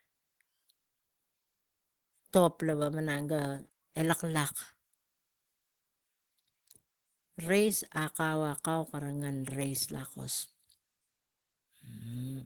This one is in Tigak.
top lava malang laklak. Reis akau, akau kara ngen reis lakos